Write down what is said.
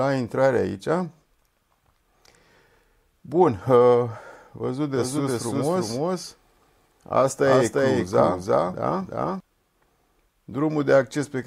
intrare aici. Bun, văzut de sus frumos. Asta e Cluza, da? Drumul de acces pe